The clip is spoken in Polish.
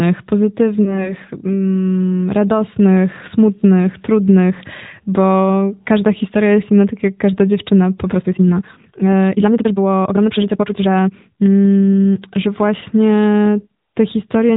pozytywnych, mm, radosnych, smutnych, trudnych, bo każda historia jest inna, tak jak każda dziewczyna po prostu jest inna. Yy, I dla mnie to też było ogromne przeżycie poczuć, że, mm, że właśnie te historie